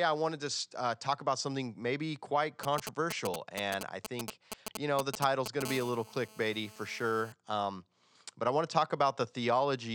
I wanted to uh, talk about something maybe quite controversial. And I think, you know, the title's going to be a little clickbaity for sure. Um, but I want to talk about the theology